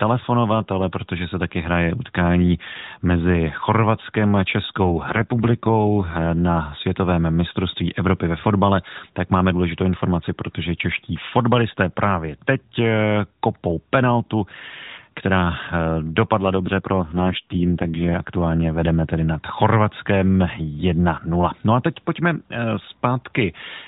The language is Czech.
telefonovat, ale protože se taky hraje utkání mezi Chorvatskem a Českou republikou eh, na světovém mistrovství Evropy ve fotbale, tak máme důležitou informaci, protože čeští fotbalisté právě teď eh, kopou penaltu která eh, dopadla dobře pro náš tým, takže aktuálně vedeme tedy nad Chorvatskem 1-0. No a teď pojďme eh, zpátky